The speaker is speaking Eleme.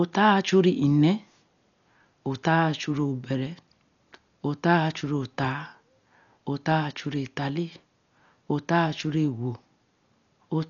Otaa-chu-rɔ̄-bɛrɛ, Otaa-chu-rɔ̄-taa, Otaa-chu-rɛ̄-taale, Otaa-chu-rē-wo,